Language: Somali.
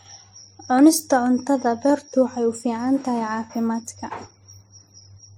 Cunista cuntada beertu waxay u fiican tahay caafimaadka.